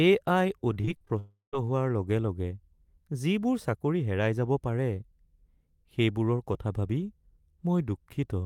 AI. অধিক প্ৰচাৰিত হোৱাৰ লগে লগে যিবোৰ চাকৰি হেৰাই যাব পাৰে সেইবোৰৰ কথা ভাবি মই দুঃখিত।